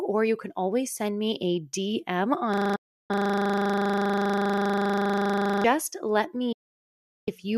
or you can always send me a DM on just let me if you